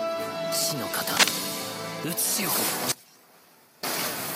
死の型移しよ